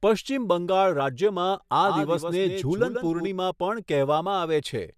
પશ્ચિમ બંગાળ રાજ્યમાં, આ દિવસને ઝુલન પૂર્ણિમા પણ કહેવામાં આવે છે.